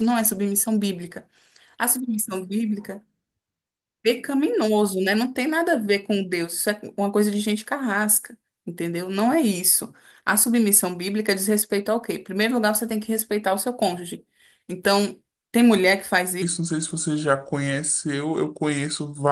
não é submissão bíblica. A submissão bíblica pecaminoso, né? Não tem nada a ver com Deus, isso é uma coisa de gente carrasca, entendeu? Não é isso. A submissão bíblica diz respeito ao quê? Em primeiro lugar, você tem que respeitar o seu cônjuge. Então, tem mulher que faz isso, não sei se você já conheceu, eu conheço